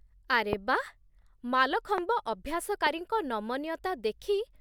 ଆରେ ବାଃ, ମାଲଖମ୍ବ ଅଭ୍ୟାସକାରୀଙ୍କ ନମନୀୟତା ଦେଖି